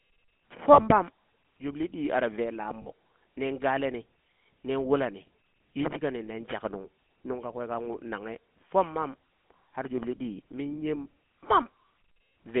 fom bam jubli ɗi ara ve lamɓo nin galeni nin wulani yinshika ninen jaknuŋ nuŋ kakwe kan wu nanghe fom mam ar jubli ɗi min yem mam vee